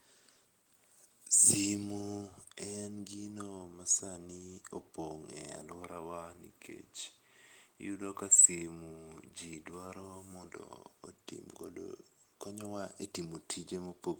simu en gino masani opong' e alworawa nikech iyudo ka simu ji dwaro mondo otim godo, konyowa e timo tije mopogore